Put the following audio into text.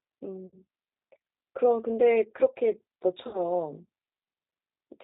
음. 그럼 근데 그렇게 너처럼 이제